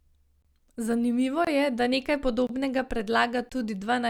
Zanimivo je, da nekaj podobnega predlaga tudi dvanajst